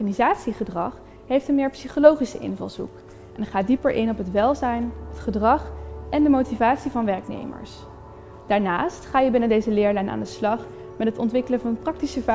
organisatiegedrag, heeft een meer psychologische invalshoek en gaat dieper in op het welzijn, het gedrag en de motivatie van werknemers. Daarnaast ga je binnen deze leerlijn aan de slag met het ontwikkelen van praktische